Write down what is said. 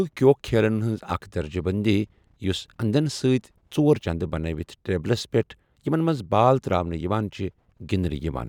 كِیوٗ كھلن ہنز اكھ درجہٕ بندی یُس اندن سۭتۍ ژور چندٕ بنٲوِتھ ٹیبلس پیٹھ ، یِمن منز بال تر٘اونہٕ یوان چھِ، گِندنہٕ یوان